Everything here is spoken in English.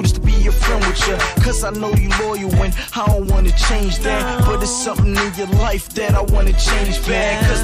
just to be your friend with you, cause I know you loyal and I don't wanna change that. But it's something in your life that I wanna change back, cause